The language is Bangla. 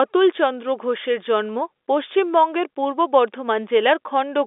অতুলচন্দ্র ঘোষের জন্ম পশ্চিমবঙ্গের পূর্ব বর্ধমান জেলার খণ্ডঘোষে।